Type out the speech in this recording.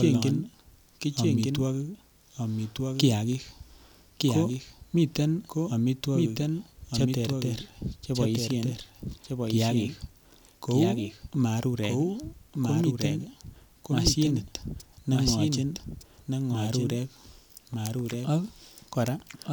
olan kichengchin amituakik kiakig komiten amituakik cheterter cheboisien kiagik. Kou marurek komiten moshinit neng'achin marurek